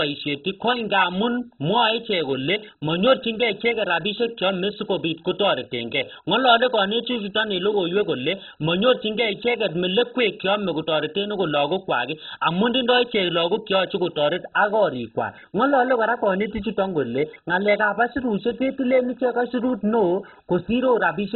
boisheti koingamun mwoe ichek kole monyorchinkee cheket rapishek cheome sikopit kotoretenkee ng'olole konetichuton en logoiwek kole monyorchikee icheket melekwek cheome kotorenten akot lagokwak i amun tindo ichek lagok cheoche kotoret ak korikwak ng'olole kora konetichuton kole ngalekab aisurushek ketilen ichek aisurut neoo kosir oot rapishek